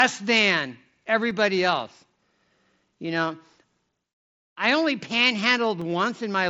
than everybody else. You know, I only panhandled once in my